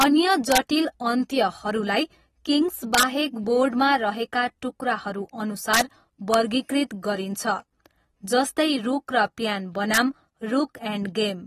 अन्य जटिल अन्त्यहरूलाई किङ्ग्सबाहेक बोर्डमा रहेका टुक्राहरूअनुसार वर्गीकृत गरिन्छ, जस्तै 'रुक र प्यान बनाम रुक' एन्ड गेम।